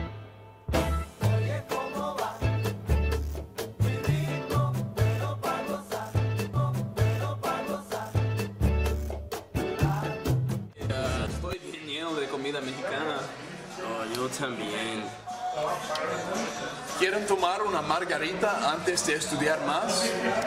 mexicana? yo también. ¿Quieren tomar una margarita antes de estudiar más?